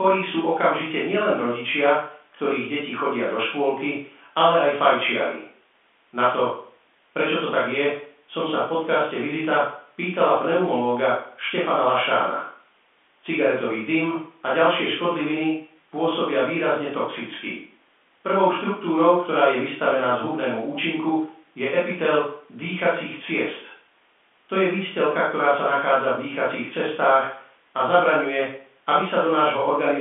chorí sú okamžite nielen rodičia, ktorých deti chodia do škôlky, ale aj fajčiari. Na to, prečo to tak je, som sa v podcaste Vizita pýtala pneumológa Štefana Lašána. Cigaretový dym a ďalšie škodliviny pôsobia výrazne toxicky. Prvou štruktúrou, ktorá je vystavená zhubnému účinku, je epitel dýchacích ciest. To je výstelka, ktorá sa nachádza v dýchacích cestách a zabraňuje aby sa do nášho organizmu